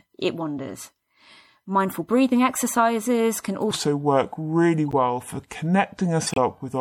it wanders. Mindful breathing exercises can also work really well for connecting us up with